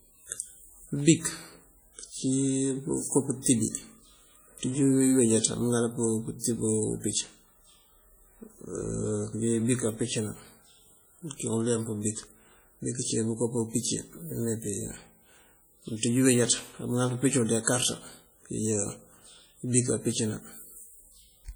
Pëëbik ací kowí këëtíbi, mëënţíj uweejaţ amëëŋal pëëtíb pëëmpic këënjeej bik káampicëna, cíwun uleemp bik. Bik ací káanko káampicí kímeenkí, mëënţíj uweejat amëëŋal pëëmpic uwul dí káankarëta, këënjeej pëëbik káampicëna.